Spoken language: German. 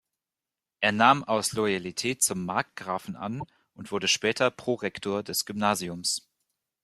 Er nahm aus Loyalität zum Markgrafen an und wurde später Pro-Rektor des Gymnasiums.